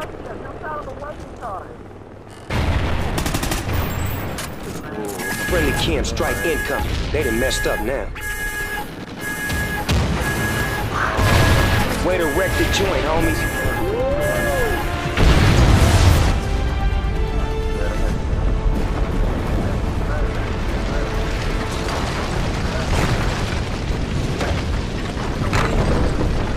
Friendly KEM strike incoming. They done messed up now. Way to wreck the joint, homies.